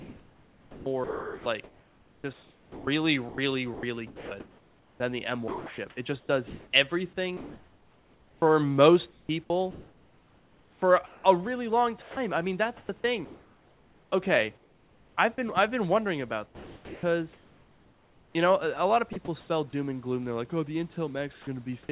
more like just really really really good than the M1 chip. It just does everything for most people for a really long time. I mean, that's the thing. Okay, I've been I've been wondering about this because you know, a, a lot of people spell doom and gloom. They're like, "Oh, the Intel Macs are going to be